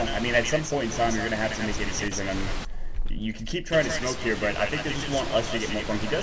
I mean, at some point in time, you're going to have to make a decision on you can keep trying to smoke here, but I think they just want us to get more from. He does